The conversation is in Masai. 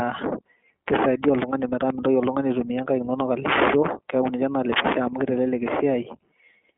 kisaidia oltungani metaa mintoki oltungani aitumia nkaik inonok oleng . Keaku ninye nalepisho amu kitelelek